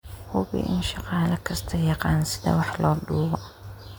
Hubi in shaqaale kastaa yaqaan sida wax loo duubo.